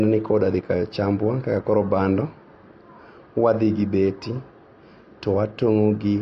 en kodadhikayo chambwa kaka koro bando wadhigi beti to watong'ogi